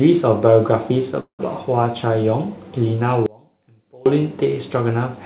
series of biographies about Hua Chai Yong Eleanor Paulin Tay Straughan